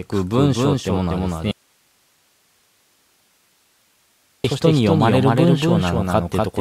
書く文章ってものはですね、て人に読まれる文章なのかっていうとこ